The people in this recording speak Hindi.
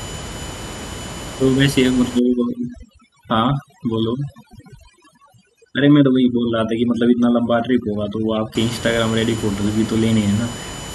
तो वैसे मतलब हाँ बोलो अरे मैं तो वही बोल रहा था कि मतलब इतना लंबा ट्रिप होगा तो वो आपके इंस्टाग्राम रेडी फोटोज भी तो लेने हैं ना